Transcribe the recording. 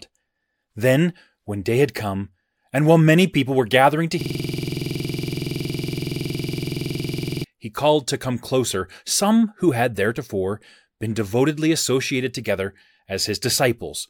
Then, when day had come, and while many people were gathering to he called to come closer some who had theretofore been devotedly associated together as his disciples